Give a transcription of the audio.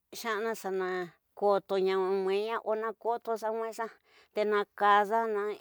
xana na kotaña nuera onokoto xa nwexa te ña kadana